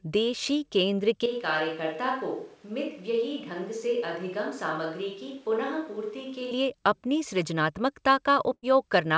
दे शि केंद्र के कार्यकर्त्ता को मितव्ययी ढंग से अधिगम सामग्री की पुनः पूर्ति के लिए अपनी सृजनात्मकता का उपयोग करना